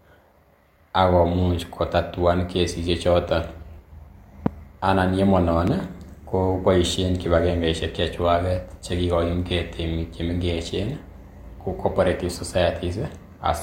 agomuch kotatuan kesishek choton anan ye monon koboisien kipagengeshek chechwaget che kigoyumnge temik che mengechen kou cooperative societies